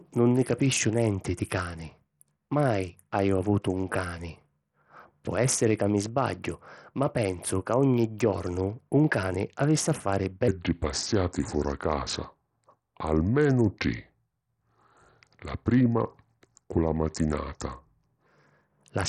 nun nni capisciu nenti di cani. Mai haju avutu un cani. Po èssiri ca mi sbagghiu, ma pensu ca ogni jornu un cani avissi a fari beddi passiati fora casa; almenu tri: la prima cu la matinata, la